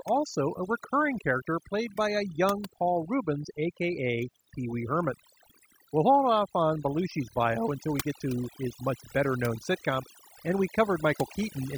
also a recurring character played by a young Paul Reubens, aka Pee Wee Herman. We'll hold off on Belushi's bio until we get to his much better known sitcom, and we covered Michael Keaton in